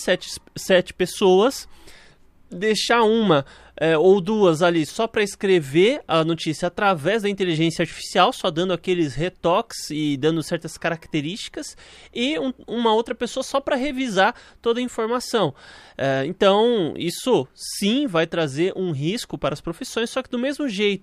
7 pessoas, deixar uma é, ou duas ali só para escrever a notícia através da inteligência artificial, só dando aqueles retoques e dando certas características, e um, uma outra pessoa só para revisar toda a informação. É, então, isso sim vai trazer um risco para as profissões, só que do mesmo jeito